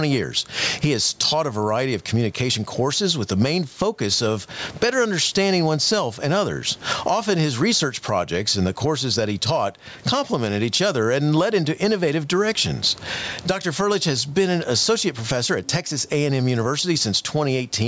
years. He has taught a variety of communication courses with the main focus of better understanding oneself and others. Often his research projects and the courses that he taught complemented each other and led into innovative directions. Dr. Furlich has been an associate professor at Texas A&M University since 2018